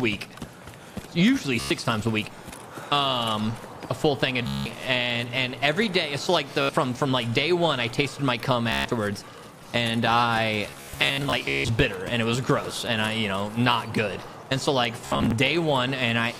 week. Usually six times a week. Um, a full thing a day. And and every day, it's so like the from from like day one, I tasted my cum afterwards. And I, and like it was bitter and it was gross and I, you know, not good. And so like from day one and I